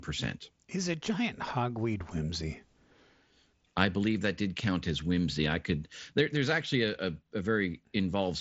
Is a giant hogweed whimsy? I believe that did count as whimsy. I could there, there's actually a, a, a, very involved